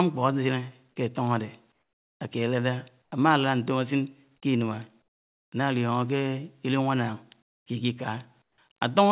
nḱpo ásiné ke áton áde, akeleda amalád nṫom asin ke inua lionọ ké llúng ánnáng ké iḱi ka. aton